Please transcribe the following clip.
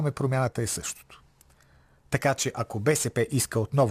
промяната е същото. Така че ако БСП иска отново